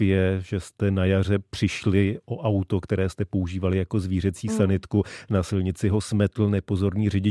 že jste na jaře přišli o auto, které jste používali jako zvířecí hmm. sanitku. Na silnici ho smetl nepozorný řidič.